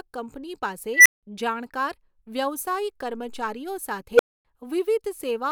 company પાસે જાણકાર, વ્યાવસાયિક કર્મચારીઓ સાથે વિવિધ સેવાઓ